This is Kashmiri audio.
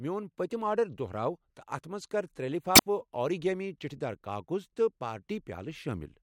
میٚون پٔتم آرڈر دۄہراو تہٕ اتھ مَنٛز کر ترٛےٚ لفافہٕ اورِگیمی چھِٹہِ دار کاکَذ پارٹی پیٛالہٕ شٲمِل